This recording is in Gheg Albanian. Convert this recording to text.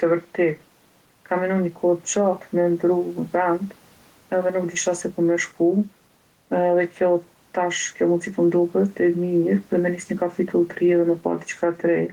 e vërtetë. Kam menu ni kohë t'gjatë me ndrru vend edhe nuk disha se ku me shku edhe kjo, tash kjo mundsi po m'doket e mirë për me nisë ni kapitull t'ri edhe me pa diçka t're.